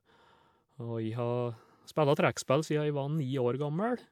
Og jeg har spella trekkspill sia jeg var ni år gammel.